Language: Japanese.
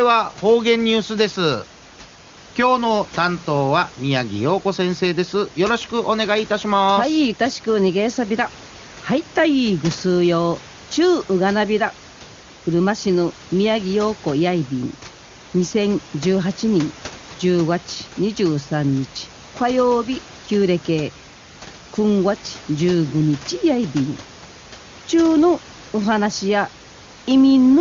は方言ニュースです今日の担当は宮城陽子先生ですよろしくお願いいたしますはいいたしく逃げさびだはいたいぐすうよ中うがなびだうるま市の宮城陽子やいびん2018年10月23日火曜日旧暦今月15日やいびん中のお話や移民の